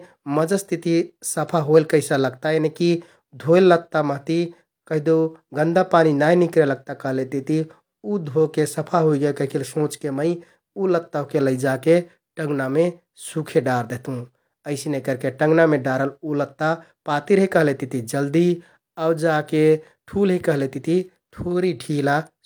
मजसतिति सफा होइल कैसा लगता यनिकि धोइल लत्ता महति कैहदेउ गन्दा पानी नाइ निकरे लगता कहलेतिति उ धोके सफा हुइगेल कहिके सोंचके मै उ लत्ता ओहके लैजाके मै टँगनामे सुखे डार देहतुँ । अइसने करके टँगनामे डारल उ लत्ता पातिर हे कहलेतिति जल्दि आउ जाके ठुल्ह हे कहलेतिति थोरि ढिला